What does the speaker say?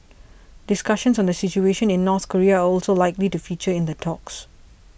discussions on the situation in North Korea are also likely to feature in the talks